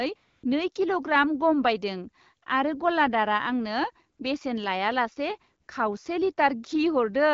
नै किल'ग्राम गम बायदों आरो गलादारआ आंनो बेसेन लायालासे खावसे लिटार घि हरदों।